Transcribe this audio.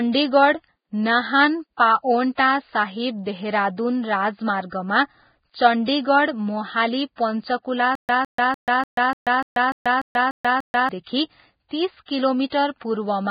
चण्डीगढ नाहान पाओन्टा साहिब देहरादुन राजमार्गमा चण्डीगढ मोहाली पञ्चकुला संयोजनदेखि तिस किलोमिटर पूर्वमा